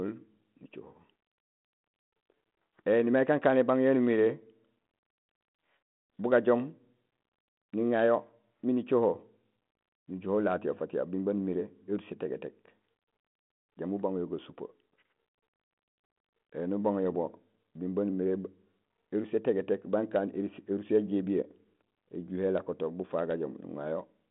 nucoho. Éni may kankaan ébang yaan umiré bugajoow niŋa yo miin icoho, nujuhé ulaat yo fatiya biin baan umiré éruus étégéték, jambi ubang yo gasupee. Éni ubang yo bo biin baan uliré éruus étégéték baan kaan éruus yajébiyé, éjuhé élkoto bu fa gajoom nuŋa yo